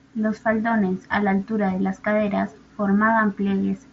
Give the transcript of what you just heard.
Los faldones a la altura de las caderas formaban pliegues